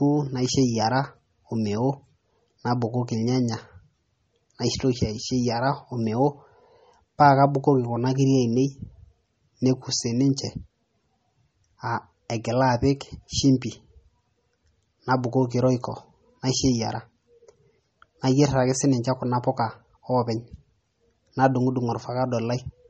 naisho eyiara omeo nabukoki ilnyanya naitoki aisho eyiara omeo paa kabukoki kuna kiri ainei neku sininche aigila apik shimbi nabukoki royco naisho eyiara nayierr ake sininche kuna puka openy nadung'udung orfakado lai